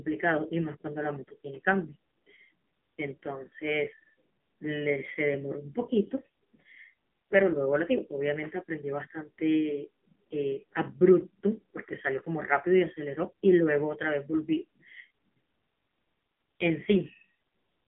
complicado y más cuando la moto tiene cambio. Entonces, le, se demoró un poquito, pero luego lo digo, obviamente aprendió bastante eh, abrupto porque salió como rápido y aceleró y luego otra vez volvió en sí.